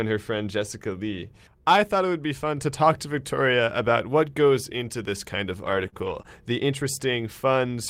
her friend Jessica Lee. I thought it would be fun to talk to Victoria about what goes into this kind of article, the interesting, fun,